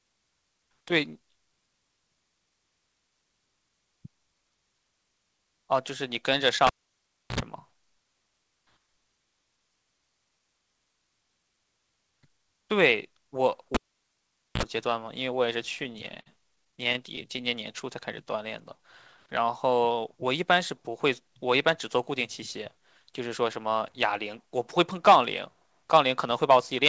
对啊，就是你跟着上是吗？对，我，我阶段嘛，因为我也是去年年底、今年年初才开始锻炼的。然后我一般是不会，我一般只做固定器械，就是说什么哑铃，我不会碰杠铃，杠铃可能会把我自己练